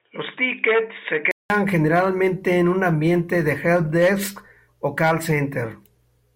Los tickets se crean generalmente en un ambiente de help desk o call center.